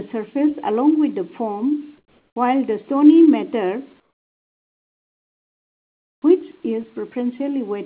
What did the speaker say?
surface along with the foam while the stony matter which is preferentially